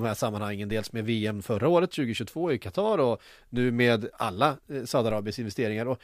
här sammanhangen, dels med VM förra året 2022 i Qatar och nu med alla eh, Saudiarabiens investeringar. Och,